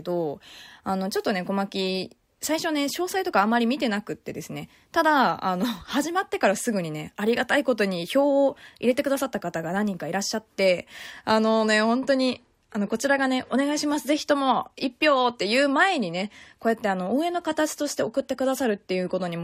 ど、あの、ちょっとね、小牧最初ね、詳細とかあまり見てなくってですね、ただ、あの、始まってからすぐにね、ありがたいことに票を入れてくださった方が何人かいらっしゃって、あのね、本当に、あの、こちらがね、お願いします。ぜひとも、一票っていう前にね、こうやってあの、応援の形として送ってくださるっていうことにも